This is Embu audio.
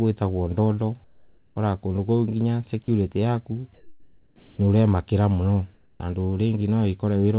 gwitagwa nalonalo kondo kou nginya security yakao niuremakira muno, tundu rangay nwawikore wira